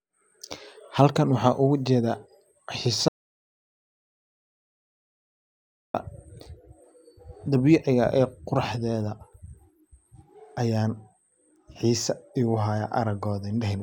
Halkan waxaan oga jeeda waxaa xiisaha dabiiciga ee quraxdeeda ayan xiisa u haya aragooda indhaheyna